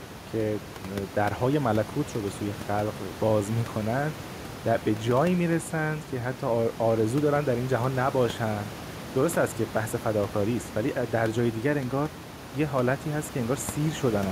که درهای ملکوت رو به سوی خلق باز می کنند در به جایی می رسند که حتی آرزو دارند در این جهان نباشند درست است که بحث فداکاری است ولی در جای دیگر انگار یه حالتی هست که انگار سیر شدن